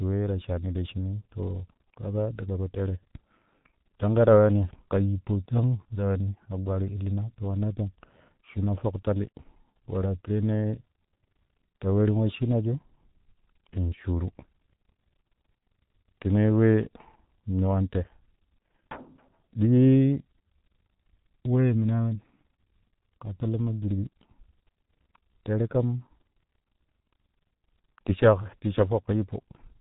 wee ta shaani ta shinue to ka ga daga po tere dang ke ta ta weyani ka yippo chan ke la weyani agbaru illina ti wanna tong? Shuna fok tali warga pirennee ta weerim wesshinaju in shiri tene wee munu kan te digii wee minai ka pelle ma girɓi tere kam ti sha ti sha fok ka yippo.